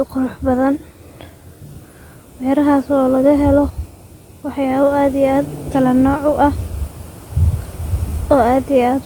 uqurux badan, beerahaas oo laga helo wax yaabo aad iyo aad kala nooc u ah, oo aad iyo aad